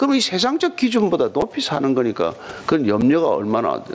그럼 이 세상적 기준보다 높이 사는 거니까 그 염려가 얼마나